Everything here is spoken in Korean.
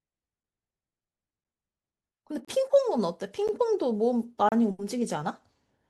근데 핑퐁은 어때? 핑퐁도 몸 많이 움직이지 않아?